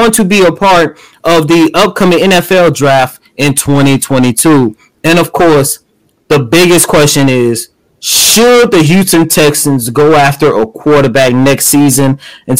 to be a part of the upcoming NFL draft in 2022. And of course, the biggest question is should the Houston Texans go after a quarterback next season? And